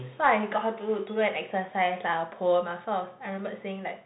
so I got her to to do an exercise lah a poem ah so I was I remembered saying like